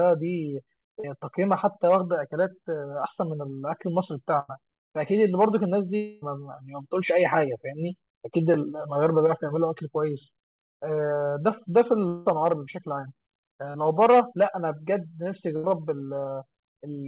دي آه، تقييمها حتى واخده اكلات آه، احسن من الاكل المصري بتاعنا فاكيد اللي برضو الناس دي ما- يعني ما بتقولش اي حاجه فاهمني اكيد المغاربه بيعرفوا يعملوا اكل كويس آه، ده في- ده في الوطن العربي بشكل عام آه، لو بره لا انا بجد نفسي اجرب ال-